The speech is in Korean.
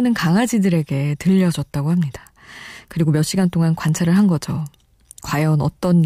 강아지들에게 들려줬다고 합니다. 그리고 몇 시간 동안 관찰을 한 거죠. 과연 어떤